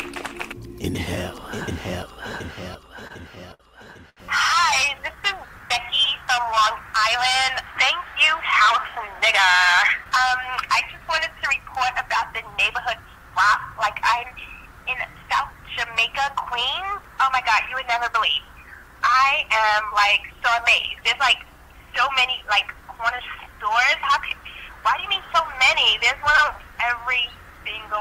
in hell, in hell, in hell, in hell. Hi, this is Becky from Long Island. Thank you, house nigga. Um, I just rock. Like I'm in South Jamaica, Queens. Oh my God, you would never believe. I am like so amazed. There's like so many like corner stores. How could, why do you mean so many? There's one on every single